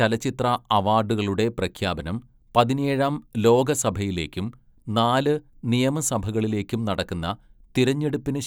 ചലച്ചിത്ര അവാഡുകളുടെ പ്രഖ്യാപനം പതിനേഴാം ലോകസഭയിലേയ്ക്കും, നാല് നിയമസഭകളിലേയ്ക്കും നടക്കുന്ന തിരഞ്ഞെടുപ്പിന്